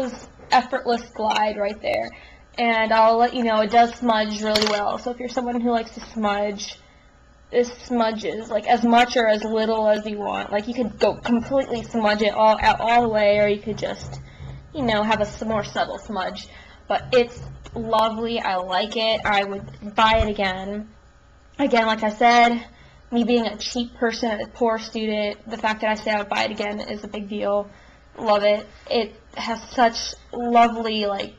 was effortless glide right there. And I'll let you know it does smudge really well. So if you're someone who likes to smudge, this smudges like as much or as little as you want. Like you could go completely smudge it all out all the way, or you could just you know, have a more subtle smudge. But it's lovely. I like it. I would buy it again. Again, like I said, me being a cheap person, a poor student, the fact that I say I would buy it again is a big deal. Love it. It has such lovely, like,